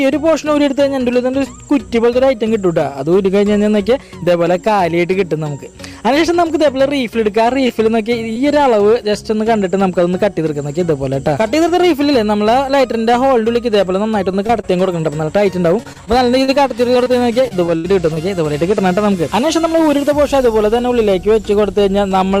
ഈ ഒരു പോർഷൻ ഊരി എടുത്ത് കഴിഞ്ഞാൽ എൻ്റെ ഉള്ളിൽ കുറ്റി പോലത്തെ ഒരു ഐറ്റം കിട്ടും കേട്ടോ അത് ഊരി കഴിഞ്ഞാൽ നോക്കിയാൽ ഇതേപോലെ കാലിയായിട്ട് കിട്ടും നമുക്ക് അതിനുശേഷം നമുക്ക് ഇതേപോലെ റീഫിൽ എടുക്കുക ആ റീഫിൽ നോക്കി ഈ ഒരു അളവ് ജസ്റ്റ് ഒന്ന് കണ്ടിട്ട് നമുക്കതൊന്ന് കട്ട് ചെയ്തെടുക്കാം നോക്കി ഇതേപോലെ കേട്ടോ കട്ട് ചെയ്തെടുത്ത റീഫിലല്ലേ നമ്മളെ ലൈറ്ററിന്റെ ഹോൾഡ് ഉള്ളിൽ ഇതേപോലെ ഒന്ന് കടത്തിയും കൊടുക്കണം നല്ല ടൈറ്റ് ഉണ്ടാവും അപ്പോൾ നല്ല രീതിയിൽ കടത്തി കൊടുത്ത് നോക്കി ഇതുപോലെ കിട്ടും നോക്കി ഇതുപോലെ കിട്ടണം നമുക്ക് അതിനുശേഷം നമ്മൾ ഊരിടുത്ത പോഷൻ അതുപോലെ തന്നെ ഉള്ളിലേക്ക് വെച്ച് കൊടുത്തു കഴിഞ്ഞാൽ നമ്മളുടെ